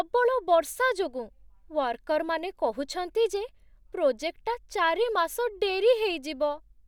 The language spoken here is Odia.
ପ୍ରବଳ ବର୍ଷା ଯୋଗୁଁ, ୱାର୍କର୍‌ମାନେ କହୁଛନ୍ତି ଯେ ପ୍ରୋଜେକ୍ଟଟା ଚାରି ମାସ ଡେରି ହେଇଯିବ ।